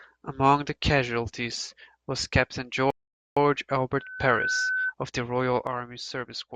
Among the casualties was Captain George Albert Perris of the Royal Army Service